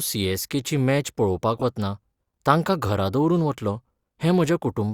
C. S. K. ची match पळोवपाक वतना तांकां घरा दवरून वतलों हें म्हज्या कुटुंबाक